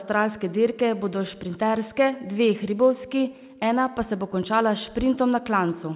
avstralske dirke bodo šprinterske, dve hribovski, ena pa se bo končala s šprintom na klancu.